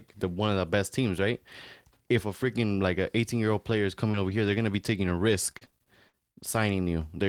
the one of the best teams, right? If a freaking like a 18 year old player is coming over here, they're gonna be taking a risk signing you. They're